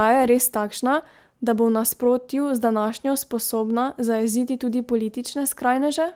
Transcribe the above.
res takšna, da bo v nasprotju z današnjo sposobna zajeziti tudi politične skrajneže?